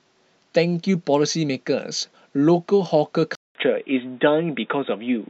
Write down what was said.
thank you policymakers local hawker culture is dying because of you